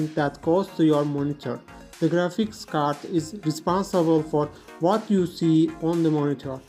that goes to your monitor. The graphics card is responsible for what you see on the monitor.